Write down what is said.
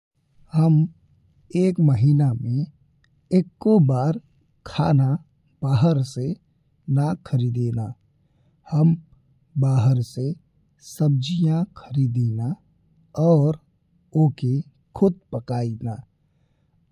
हम एक महीना में इक्को बार खाना बाहर से ना खरीदीना, हम बाहर से सब्जियां खरीदीना और वोके खुद पकाइना